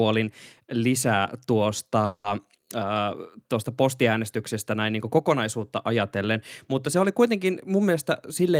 lisää tuosta Äh, tuosta postiäänestyksestä näin niin kokonaisuutta ajatellen, mutta se oli kuitenkin mun mielestä silleen